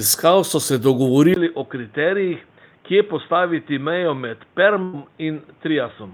raziskav so se dogovorili o kriterijih, kje postaviti mejo med permom in triasom.